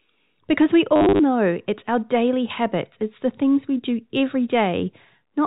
Because we all know it's our daily habits, it's the things we do every day, not